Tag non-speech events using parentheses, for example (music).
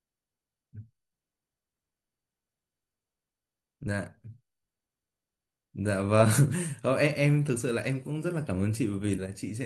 dạ Dạ vâng. (laughs) Ờ, em, em thực sự là em cũng rất là cảm ơn chị bởi vì là chị sẽ